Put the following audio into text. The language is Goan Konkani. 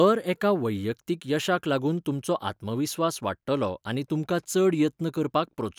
दर एका वैयक्तीक यशाक लागून तुमचो आत्मविस्वास वाडटलो आनी तुमकां चड यत्न करपाक